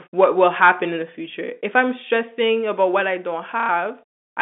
what will happen in the future. If I'm stressing about what I don't have, I